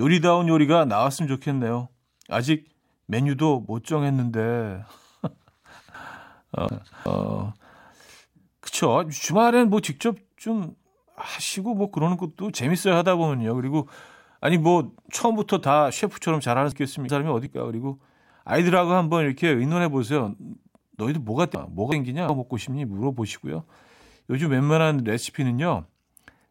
요리다운 요리가 나왔으면 좋겠네요. 아직 메뉴도 못 정했는데. 어, 그쵸. 주말엔 뭐 직접 좀 하시고 뭐 그러는 것도 재밌어요 하다 보면요. 그리고 아니 뭐 처음부터 다 셰프처럼 잘하는 사람이 어디 있겠습니까? 그리고 아이들하고 한번 이렇게 의논해 보세요. 너희도 뭐가 땡기냐? 뭐가 먹고 싶니? 물어보시고요. 요즘 웬만한 레시피는요.